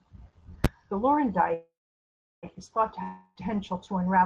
The lorandite is thought to potential to unravel